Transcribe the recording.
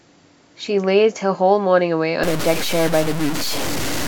she lazed her whole morning away on A deck chair by the beach